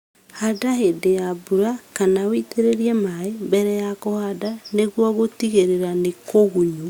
Handa hĩndĩ ya mbura kana ũitĩrĩrie maĩĩ mbere ya kũhanda nĩguo gũtigĩrĩra nĩ kũgunyu